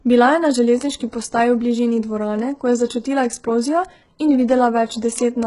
Bila je na železniški postaji v bližini dvorane, ko je začutila eksplozijo in videla več deset